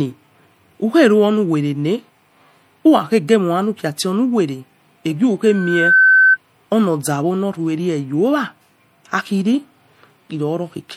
in ughe rowo orhi wele ley uwa. mia ahi khaset hi wele eghe lughe emeh ovlo zawo lorue yowa ak hiru kiro ro oghe